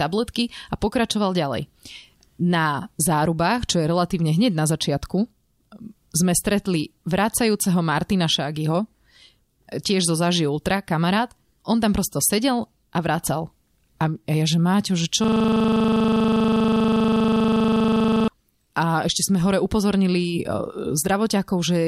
tabletky a pokračoval ďalej. Na zárubách, čo je relatívne hneď na začiatku, sme stretli vracajúceho Martina Šágyho, tiež zo Zaži Ultra, kamarát, on tam prosto sedel a vracal. A ja, že Máťo, že čo? a ešte sme hore upozornili e, zdravotiakov, že